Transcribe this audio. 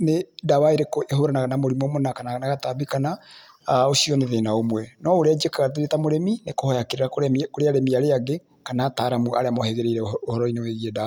nĩ ndawa ĩrĩkũ ĩhũranaga na mũrimũ mũna kana gatambi kana ũcio nĩ thĩna ũmwe. No ũrĩa njĩkaga ndĩ ta mũrĩmi nĩ kũhoya kĩrĩra kũrĩ arĩmi arĩa angĩ kana ataramu arĩa mũhĩgĩrĩire ũhoro inĩ wĩgiĩ